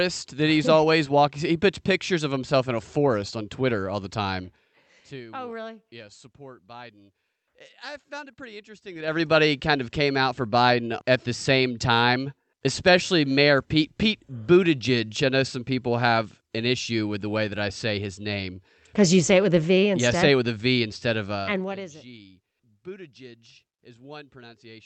that he's always walking. He puts pictures of himself in a forest on Twitter all the time to Oh, really? Yeah, support Biden. I found it pretty interesting that everybody kind of came out for Biden at the same time, especially Mayor Pete Pete Buttigieg. I know some people have an issue with the way that I say his name. Because you say it with a V instead. Yeah, I say it with a V instead of a and what a is G. it? Buttigieg is one pronunciation